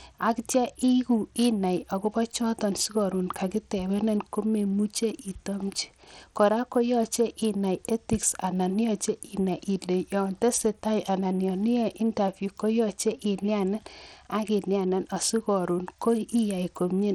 akitai inai akopo choton sikoron kakitepen komemuche itomchi ,kora koyoche inai ethics anan yoche inai yon tesetai anan yon iyoe interview koyoche ilianen akilianen asikoron iyai komie